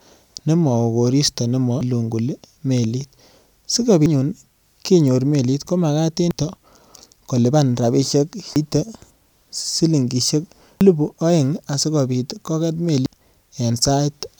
nemao koristo nemailunguli melit. Sigopit anyun kenyor melit ko magat en chito koluban rapisiek cheite silingisiek elibu aeng asigopit koget melit en sait